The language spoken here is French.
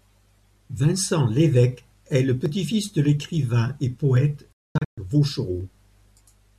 Vincent Lévêque est le petit-fils de l'écrivain et poète Jacques Vaucherot.